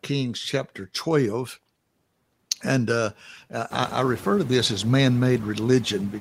Kings chapter 12. And uh, I, I, refer to this as man made religion